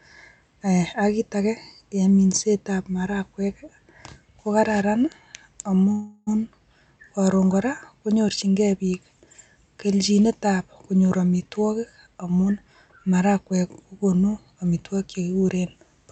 Ak kitage en minsetab maragwek I,kokoraran amun koron kora konyorchingei biik kelchinet ab amitwogiik. Maharagwek kokonuu amitwogiik che kikuren